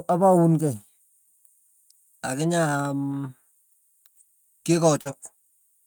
apaun kei akinya aam kei kochop,